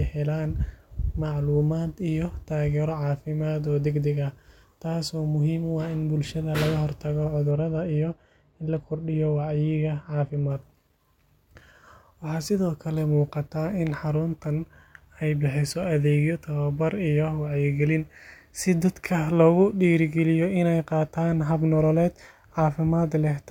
helaan macluumaad iyo taageero caafimaad oo degdeg ah, taasoo muhiim u ah in bulshada laga hortago cudurrada iyo in la kordhiyo wacyiga caafimaad. Waxaa sidoo kale muuqata in xaruntan ay bixiso adeegyo tababar iyo wacyigelin, si dadka loogu dhiirrigeliyo inay qaataan hab nololeed caafimaad leh.